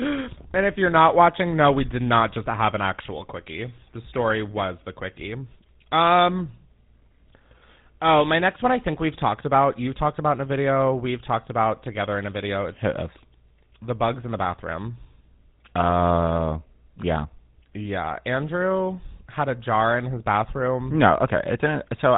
if you're not watching, no, we did not just have an actual quickie. The story was the quickie. Um. Oh, my next one I think we've talked about. You talked about in a video. We've talked about together in a video. It's the bugs in the bathroom. Uh, yeah. Yeah. Andrew had a jar in his bathroom. No, okay. It's so